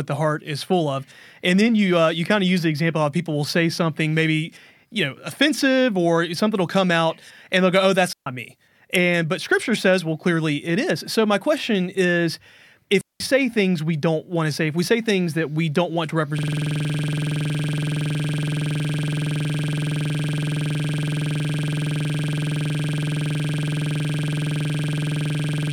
the heart is full of, and then you uh, you kind of use the example of people will say something maybe you know offensive or something will come out and they'll go, oh, that's not me and but scripture says, well, clearly it is. So my question is if say things we don't want to say, if we say things that we don't want to represent